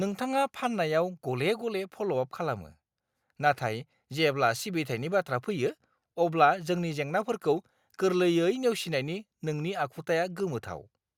नोंथाङा फाननायाव गले-गले फ'ल'-आप खालामो, नाथाय जेब्ला सिबिथायनि बाथ्रा फैयो, अब्ला जोंनि जेंनाफोरखौ गोरलैयै नेवसिनायनि नोंनि आखुथाया गोमोथाव।